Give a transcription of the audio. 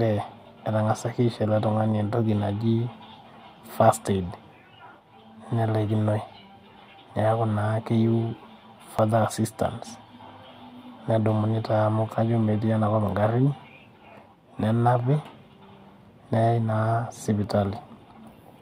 njere etang'asaki aisho ele tung'ani entoki naji first aid, nelaikinoi. Neeku naa keyieu father assistance, nedumuni taa amu kajo metii enakop igarrin, nenapi neyai naa sipitali.